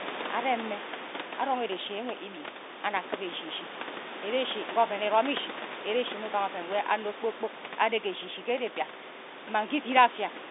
arem mme arong eshie ewe ibui eshi ngor oven irom eshi mmi igaha ovan nwo anono kporkpok are ke eshi eshi ke erebia mma ke idit afia